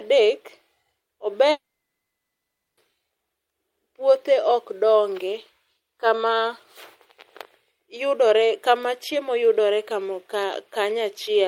adek ober puothe ok donge kama yudore kama chiemo yudore kanyachiel.